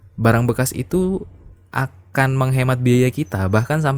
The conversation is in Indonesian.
barang bekas itu akan menghemat biaya kita bahkan sampai